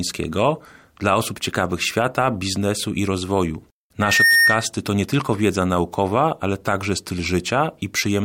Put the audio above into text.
Koźmińskiego dla osób ciekawych świata, biznesu i rozwoju. Nasze podcasty to nie tylko wiedza naukowa, ale także styl życia i przyjemność